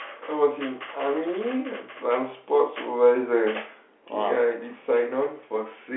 I was in army I'm sports supervisor okay I did sign on for six